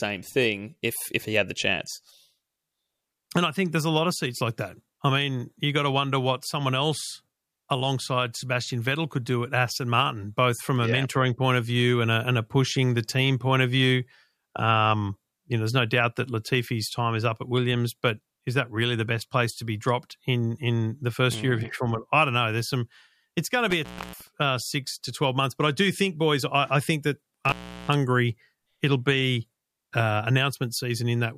same thing if if he had the chance? And I think there's a lot of seats like that. I mean, you got to wonder what someone else alongside Sebastian Vettel could do at Aston Martin, both from a yeah. mentoring point of view and a, and a pushing the team point of view. Um, you know, there's no doubt that Latifi's time is up at Williams, but is that really the best place to be dropped in in the first year of your mm. form? I don't know. There's some. It's going to uh, six to twelve months, but I do think, boys, I, I think that Hungary, it'll be uh, announcement season in that